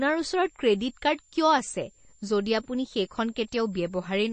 ওচৰত credit card কিয় আছে যদি আপুনি সেইখন কেতিয়াও ব্যৱহাৰেই